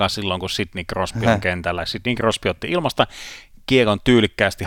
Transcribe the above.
silloin, kun Sidney Crosby on kentällä. Sidney Crosby otti ilmasta kiekon tyylikkäästi